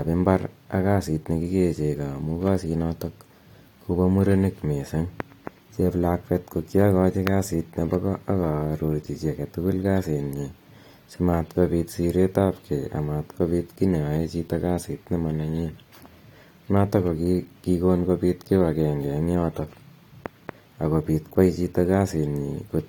imbar ak kasit ne kikee cheko amu kasinotok ko pa murenik missing'. Cheplakwet ko kiakachi kasit nepo ko ak aarorchi chi age tugul kasit nyi si matkopit sireet ap ge amatkopit ki neyae chito kasit ne manenyi notok ko kikon kopit kipagenge eng' yotok ako pit koyai chito kasitnyi